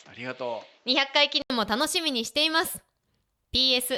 ありがとう。200回記念も楽しみにしています。PS、